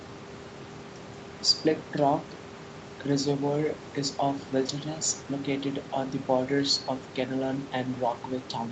Splitrock Reservoir is of wilderness, located on the borders of Kinnelon and Rockaway Township.